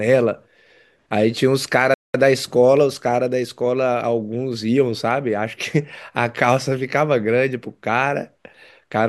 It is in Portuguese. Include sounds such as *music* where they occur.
canela. Aí tinha uns caras da escola, os caras da escola, alguns iam, sabe? Acho que *laughs* a calça ficava grande pro cara. O cara